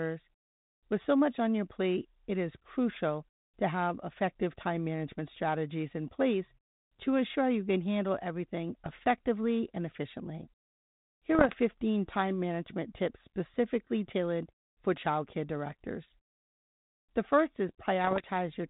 members. With so much on your plate, it is crucial to have effective time management strategies in place to ensure you can handle everything effectively and efficiently. Here are 15 time management tips specifically tailored for childcare directors. The first is prioritize your